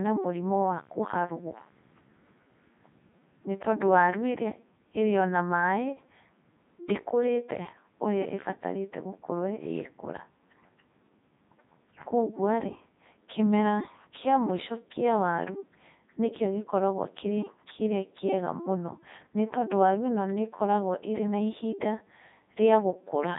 na mũrimũ wa kũharwo. Nĩ tondũ waru ĩrĩa ĩrĩo na maĩ ndĩkũrĩte ũrĩa ĩbatarĩte gũkorwo ĩgĩkũra. Koguo rĩ kĩmera kĩa mũico kĩa waru nĩkĩo gĩkoragwo kĩrĩ kĩrĩa kĩega mũno, nĩ tondũ waru ĩno nĩ ĩkoragwo ĩrĩ na ihinda rĩa gũkũra,